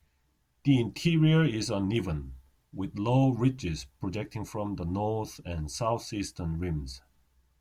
The interior is uneven, with low ridges projecting from the north and southeastern rims.